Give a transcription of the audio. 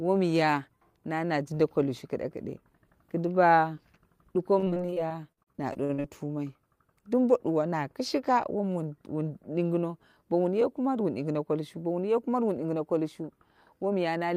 womya na na jinda ko lushu kiɗen kiɗe. Kiduwo ɗuko min ya na duwoni tumai dumbo duwa na kishika wom wun ɗingino. Bo wun ye kumat wun ɗingino ko lushu. Bo wun ye kamat wun ɗiyino ko lushu. Wonnya na